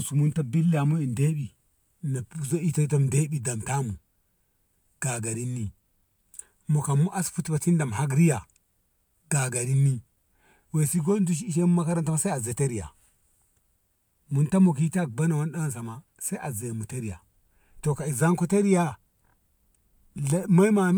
su min ta billa mu inde bi na zoi inde ɓi dam ta mu gagarin ni mu kam asibiti bu tin da mu ka riya gagarin ni we si goni ishe makaran sai zonto riya to zon to riya mai ma